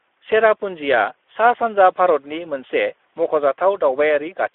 चेरापूंजीआ सा-सानजा भारतनि मोनसे मख'जाथाव दावबायारि